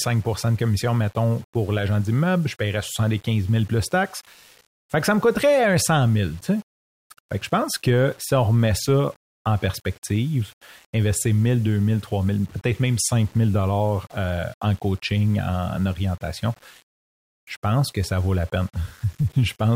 5 de commission, mettons, pour l'agent d'immeuble. Je paierais 75 000 plus taxes. Fait ça me coûterait un 100 000, tu sais je pense que si on remet ça en perspective, investir 1000, 2000, 3000, peut-être même 5000 dollars euh, en coaching, en, orientation, je pense que ça vaut la peine. je pense